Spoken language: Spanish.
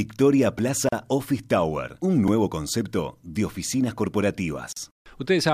Victoria Plaza Office Tower, un nuevo concepto de oficinas corporativas. Ustedes